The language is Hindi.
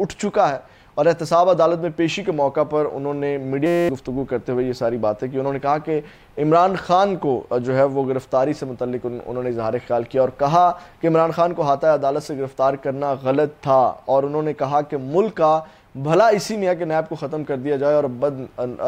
उठ चुका है और एहतसाब अदालत में पेशी के मौका पर उन्होंने मीडिया गुफ्तु करते हुए ये सारी बातें कि उन्होंने कहा कि इमरान खान को जो है वो गिरफ़्तारी से मतलब उन्होंने इजहार ख्याल किया और कहा कि इमरान खान को हाथा अदालत से गिरफ़्तार करना गलत था और उन्होंने कहा कि मुल्क का भला इसी में है कि नैब को ख़त्म कर दिया जाए और बद